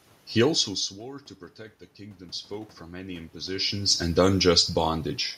He also swore to "protect the Kingdom's folk from any impositions and unjust bondage".